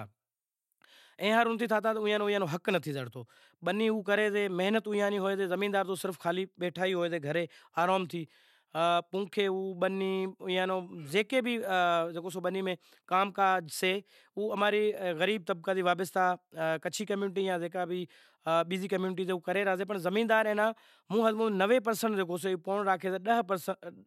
ای سئے ہڑگاوے سے ٹھیک سئہ پسے کوئی ترن داہ میں ودھاڑے کوئی بارہ داہ ودھاڑے جیوو پسے حال سئے اوئی سے ایوا نمونے تے نام رو جیکو بھی سے ساستر ناں گیتا را ارڑنہاں ادھیا سئے جیکو گیتا را ارڑانہں ادھیا سے ای کرے پسے جیکو بھی سئے اینا نام ری دعا مانگاں سیں پرماتما جیکو بھی اے گلتیوں سلطیوں تھیوں اے ناں مافی ڈے چیم کہ ام انساں تو پل پل را گنہگار ساں، جیکو مری زائیشے ایوا نمونے سی دعا مانگا سیں، مٹ مائیٹ نیاںڑیں سیانڑیں دعا مانگیں سیں کہ پرماتما جیکو بھی اے ای گلتی تھی اے ایئے ناں مافی ڈیوے انیں کے سٹھا گھرے اوتار ہالجے۔ اما ری کوشش ای لاگل پڑی اے کہ ام مرنڑاں رو بھی خاشو رواج